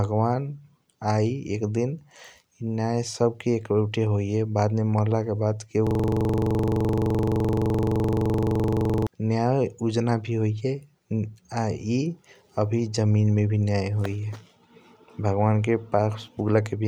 भगवान आई एकदीन नया सब के एउटा होइया बदमे मरला के बाद केहु नया उजना वी होइया आ ई अवि जमीन मे वी नया होइया । भगवान के पास पुआगला के वी